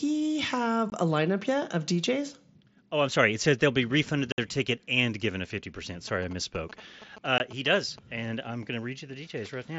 he have a lineup yet of DJs? Oh, I'm sorry. It says they'll be refunded their ticket and given a 50%. Sorry, I misspoke. Uh, he does. And I'm going to read you the DJs right